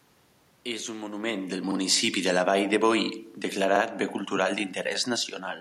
És un monument del municipi de la Vall de Boí declarat bé cultural d'interès nacional.